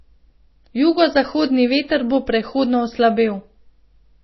Jugozahodni veter bo prehodno oslabel.